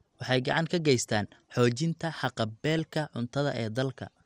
Waxay gacan ka geystaan ??xoojinta haqab-beelka cuntada ee dalka.